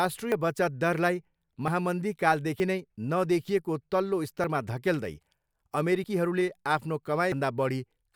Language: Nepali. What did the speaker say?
राष्ट्रिय बचत दरलाई महामन्दीकालदेखि नै नदेखिएको तल्लो स्तरमा धकेल्दै, अमेरिकीहरूले आफ्नो कमाइभन्दा बढी